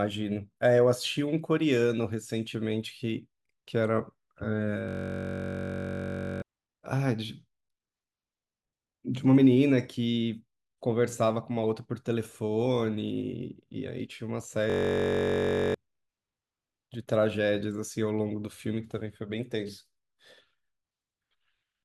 imagino. É, eu assisti um coreano recentemente que, que era é, ah, de, de uma menina que conversava com uma outra por telefone, e, aí tinha uma série de tragédias assim ao longo do filme que também foi bem tenso.